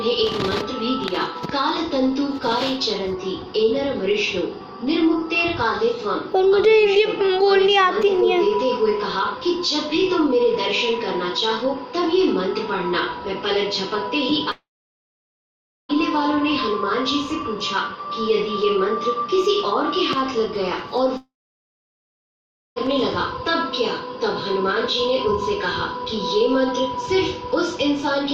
उन्हें एक मंत्र भी दिया काल तंतु काले चरण थी एनर विष्णु निर्मुक्तेर कांतित्वम पर मुझे ये बोलनी आती नहीं है देते हुए कहा कि जब भी तुम मेरे दर्शन करना चाहो तब ये मंत्र पढ़ना मैं पलट झपकते ही कबीले वालों ने हनुमान जी से पूछा कि यदि ये मंत्र किसी और के हाथ लग गया और करने लगा हनुमान जी ने उनसे कहा कि ये मंत्र सिर्फ उस इंसान के